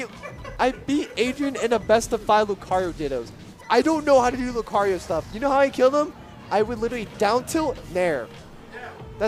I beat Adrian in a best of five Lucario dittos. I don't know how to do Lucario stuff. You know how I killed him? I would literally down tilt nair. That's